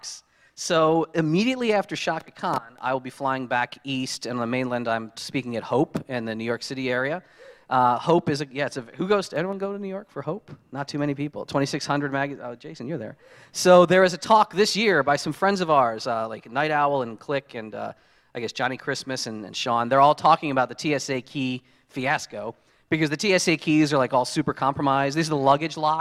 So immediately after Shakacon, I will be flying back east, and on the mainland, I'm speaking at Hope in the New York City area. Uh, Hope is a, yeah, it's a, who goes, to, everyone go to New York for Hope? Not too many people. 2600 oh, Jason, you're there. So there is a talk this year by some friends of ours, uh, like Night Owl and Click and uh, I guess Johnny Christmas and, and Sean. They're all talking about the TSA key fiasco because the TSA keys are like all super compromised. These are the luggage